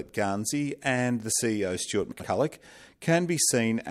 Garnsey, and the CEO, Stuart McCulloch, can be seen at